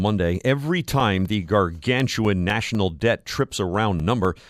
Monday. Every time the gargantuan national debt trips a round number,